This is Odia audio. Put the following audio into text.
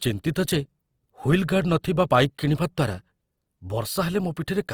ଚିନ୍ତିତ ଯେ ହୁଇଲ୍ ଗାର୍ଡ଼ ନଥିବା ବାଇକ୍‌ କିଣିବା ଦ୍ୱାରା ବର୍ଷା ହେଲେ ମୋ ପିଠିରେ